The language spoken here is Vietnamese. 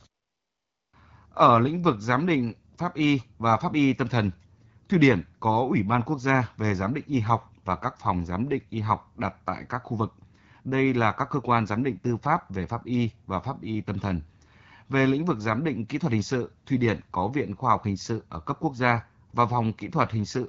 Ở lĩnh vực giám định pháp y và pháp y tâm thần, Thụy Điển có Ủy ban quốc gia về giám định y học và các phòng giám định y học đặt tại các khu vực – đây là các cơ quan giám định tư pháp về pháp y và pháp y tâm thần. Về lĩnh vực giám định kỹ thuật hình sự, Thụy Điển có Viện Khoa học Hình sự ở cấp quốc gia và phòng kỹ thuật hình sự